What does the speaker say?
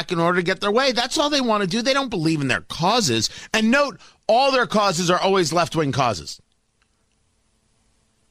in order to get their way. That's all they want to do. They don't believe in their causes. And note, all their causes are always left wing causes.